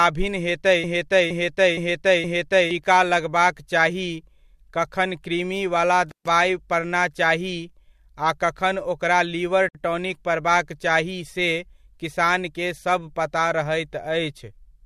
गाभिन हेतय, टीका लगबाक चाही, कखन कृमि वाला दवाइ पड़ना चाही आ कखन ओकरा लिवर टॉनिक पड़बाक चाही से किसानके सब पता रहैत अछि।